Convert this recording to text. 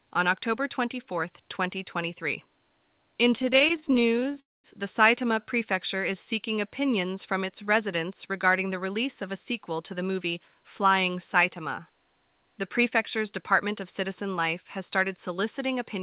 on October twenty fourth, 2023. In today's news, the Saitama Prefecture is seeking opinions from its residents regarding the release of a sequel to the movie Flying Saitama. The prefecture's Department of Citizen Life has started soliciting